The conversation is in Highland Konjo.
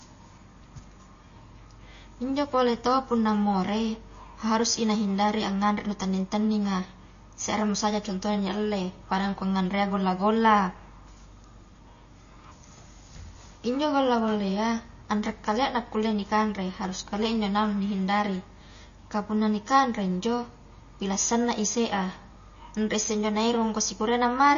injo pole taua punna morei haruski nahindari anganre nu tanning-tanninga, serremo saja contohna nialle pada ngkua nganrea golla-golla, injo golla-golla ya anre kalia nakulle nikanre, harus kalea injo naung nihindari, kapunna nikanre injo pila sanna i se a, anre injo isse nairung ngkua sikurayya na mari.